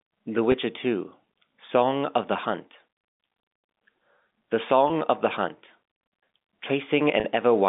The Witcher 2 Song of the Hunt. The Song of the Hunt. Tracing an ever